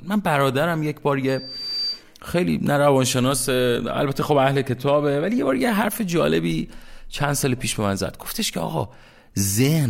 من برادرم یک بار یه خیلی نه روانشناس البته خب اهل کتابه ولی یه بار یه حرف جالبی چند سال پیش به من زد گفتش که آقا ذهن